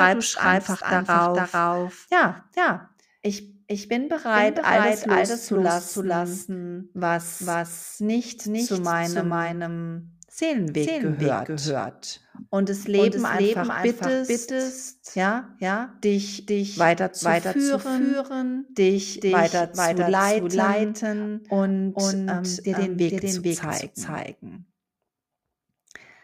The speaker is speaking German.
du schreibst einfach darauf, ja, ich bin bereit, all das loszulassen, was nicht zu meinem Seelenweg gehört. Und das Leben einfach bittest, ja, dich weiter zu führen, dich weiter zu leiten und ähm, dir den Weg zu zeigen.